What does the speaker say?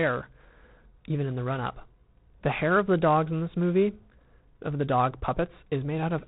even in the run up. The hair of the dogs in this movie, of the dog puppets, is made out of